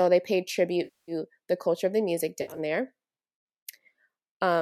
they paid tribute to the culture of the music down there. Um,